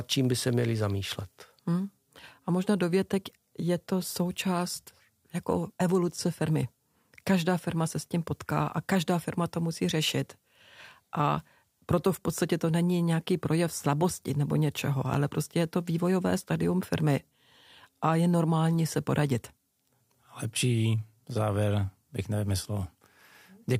čím by se měli zamýšlet. Hmm. A možná dovětek je to součást jako evoluce firmy. Každá firma se s tím potká a každá firma to musí řešit. A proto v podstatě to není nějaký projev slabosti nebo něčeho, ale prostě je to vývojové stadium firmy a je normální se poradit. Lepší závěr bych nevymyslel. Děkuji